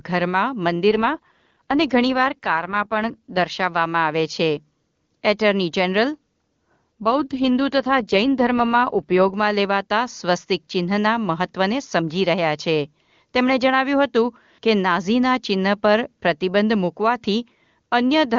ઘરમાં મંદિરમાં અને ઘણીવાર કારમાં પણ દર્શાવવામાં આવે છે એટર્ની જનરલ બૌદ્ધ હિન્દુ તથા જૈન ધર્મમાં ઉપયોગમાં લેવાતા સ્વસ્તિક ચિહ્નના મહત્વને સમજી રહ્યા છે તેમણે જણાવ્યું હતું કે નાઝીના ચિહ્ન પર પ્રતિબંધ મૂકવાથી અન્ય